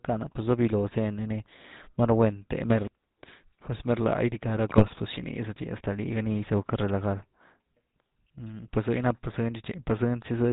guckan’ah pues va viló zeny ni maru guen the emer pues mer laa gydica ra cos pues xinii za tchi hasta liga nix za zú guckga relajar, pues zë ni ná pasëncy tchi tchi zëga